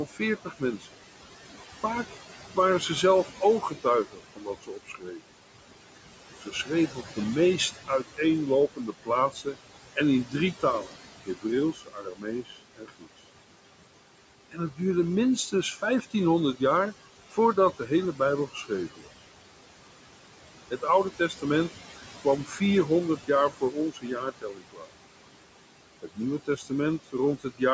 veertig mensen, vaak waren ze zelf ooggetuigen van wat ze opschreven. Ze schreven op de meest uiteenlopende plaatsen en in drie talen: Hebreeuws, Aramees en Grieks. En het duurde minstens 1500 jaar voordat de hele Bijbel geschreven was. Het Oude Testament kwam 400 jaar voor onze jaartelling klaar. Het Nieuwe Testament rond het jaar